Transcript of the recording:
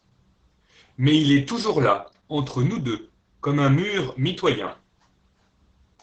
Mais il est toujours là, entre nous deux… comme un mur mitoyen.